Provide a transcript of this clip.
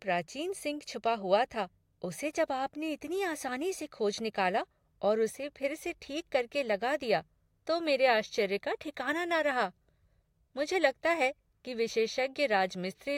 प्राचीन सिंक छुपा हुआ था उसे जब आपने इतनी आसानी से खोज निकाला और उसे फिर से ठीक करके लगा दिया तो मेरे आश्चर्य का ठिकाना न रहा। मुझे लगता है कि विशेषज्ञ राजमिस्त्री